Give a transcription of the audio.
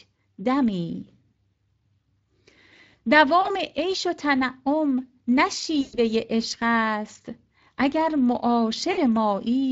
دمی دوام عیش و تنعم نه شیوه عشق است اگر معاشر مایی